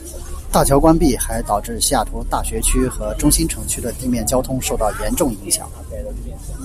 大桥关闭还导致西雅图大学区和中心城区的地面交通受到严重影响。